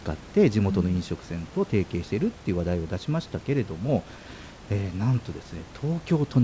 って地元の飲食店と提携しているっていう話題を出しましたけれども、うん、えー、なんとですね東京都